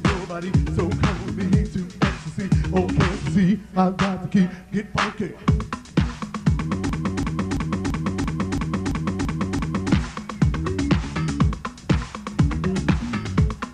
your body, so come with me to ecstasy. Oh, can't you see? I've got the key, get funky.